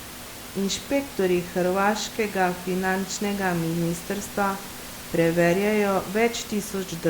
Inšpektorji hrvaškega finančnega ministrstva preverjajo več tisoč